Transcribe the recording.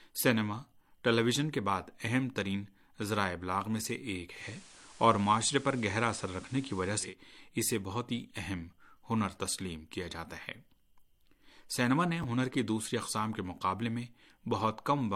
cinema ٹیلی vision کے بعد اہم ترین ذرائع ابلاغ میں سے ایک ہے اور معاشرے پر گہرا اثر رکھنے کی وجہ سے اسے بہت ہی اہم ہنر تسلیم کیا جاتا ہے سینما نے ہنر کی دوسری اقسام کے مقابلے میں بہت کم